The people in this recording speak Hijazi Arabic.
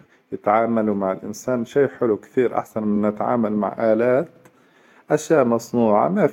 يتعاملوا مع الإنسان؟ شيء حلو كثير أحسن من إني أتعامل مع آلات أشياء مصنوعة ما